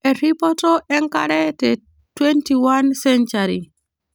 eripoto enkare te 21 century